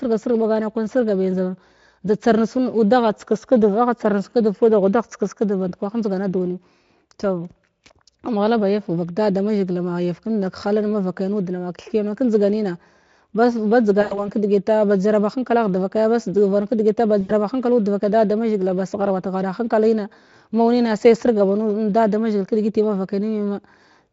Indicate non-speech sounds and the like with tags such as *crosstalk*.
njda tsakas kadev agha tsakas kadev njda band kwah ba yafga vak da da mazhigil ma yaf kamnd kahalin mavakai nuden ma keth kiyam na kanjdiga nima bat badzgar kadegita ba jataba henkalagh devakaya ba saduv wan kadagita devakai da da mazhigila *unintelligible* mau nina sai siraga ba en-n da da mazhugil kadegiti mamb vakai nim yama